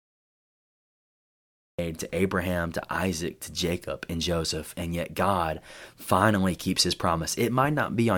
God made to Abraham, to Isaac, to Jacob, and Joseph. And yet God finally keeps His promise. It might not be on